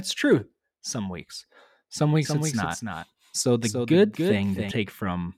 that's true some weeks. Some weeks it's not. So the good thing to take from